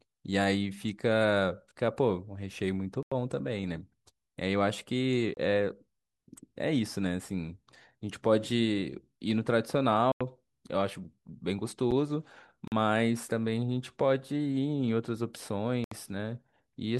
E aí fica, fica, pô, um recheio muito bom também, né? E aí eu acho que é, é isso, né? Assim, a gente pode ir no tradicional, eu acho bem gostoso, mas também a gente pode ir em outras opções, né? E